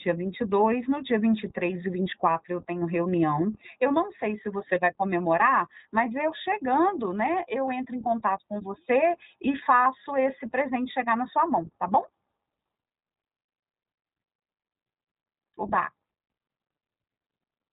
dia vinte e dois no dia vinte e três e e vinte e quatro eu tenho reunião. Eu não sei se você vai comemorar, mas eu chegando, né, eu entro em contato com você e faço esse presente chegar na sua mão, tá bom? Oba,